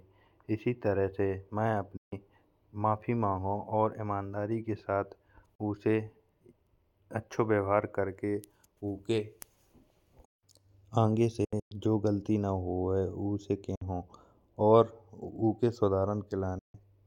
इसी तरह से मैं अपनी माफी माँगौँ और ईमानदारी के साथ उसे अच्छो व्यवहार करके उसे कहऊँ और उसके सुधारन के लाने